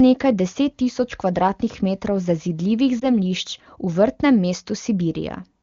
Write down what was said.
nekaj deset tisoč kvadratnih metrov zazidljivih zemljišč v Vrtnem mestu Sibirija.